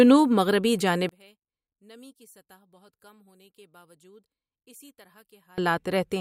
جنوب مغربی جانب ہے، نمی کی سطح بہت کم ہونے کے باوجود اسی طرح کے حالات رہتے